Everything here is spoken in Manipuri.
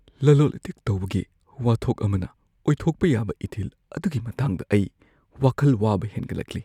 ꯂꯂꯣꯟ-ꯏꯇꯤꯛ ꯇꯧꯕꯒꯤ ꯋꯥꯊꯣꯛ ꯑꯃꯅ ꯑꯣꯏꯊꯣꯛꯄ ꯌꯥꯕ ꯏꯊꯤꯜ ꯑꯗꯨꯒꯤ ꯃꯇꯥꯡꯗ ꯑꯩ ꯋꯥꯈꯜ ꯋꯥꯕ ꯍꯦꯟꯒꯠꯂꯛꯂꯤ